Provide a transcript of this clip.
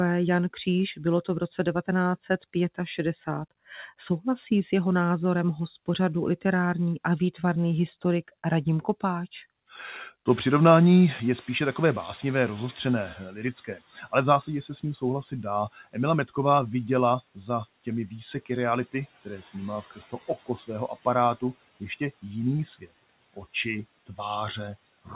Jan Kříž, bylo to v roce 1965. Souhlasí s jeho názorem hospořadu literární a výtvarný historik Radim Kopáč? To přirovnání je spíše takové básnivé, rozostřené, lirické, ale v zásadě se s ním souhlasit dá. Emila Metková viděla za těmi výseky reality, které snímala skrz to oko svého aparátu, ještě jiný svět. Oči, tváře,